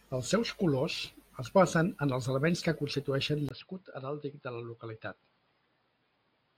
Els seus colors es basen en els elements que constitueixen l'escut heràldic de la localitat.